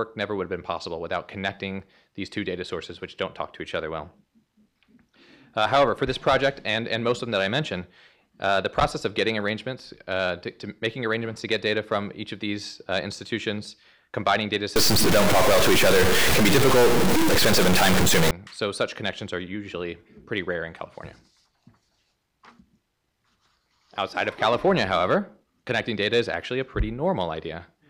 work never would have been possible without connecting these two data sources, which don't talk to each other well. Uh, however, for this project and, and most of them that I mentioned, uh, the process of getting arrangements, uh, to, to, making arrangements to get data from each of these uh, institutions, combining data systems that don't talk well to each other, can be difficult, expensive, and time consuming. So such connections are usually pretty rare in California. Outside of California, however, connecting data is actually a pretty normal idea.